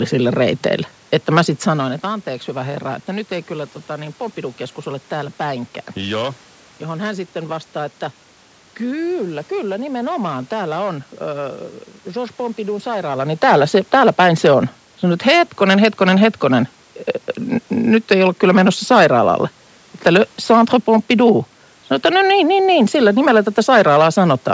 kummallisille reiteille, että mä sitten sanoin, että anteeksi hyvä herra, että nyt ei kyllä tota, niin Pompidukeskus ole täällä päinkään. Joo. Johon hän sitten vastaa, että kyllä, kyllä, nimenomaan täällä on äh, öö, Jos Pompidun sairaala, niin täällä, se, täällä päin se on. Sanoin, että hetkonen, hetkonen, hetkonen, nyt ei ole kyllä menossa sairaalalle – että le centre Pompidou. Sanoin, että no niin, niin, niin, sillä nimellä tätä sairaalaa sanotaan.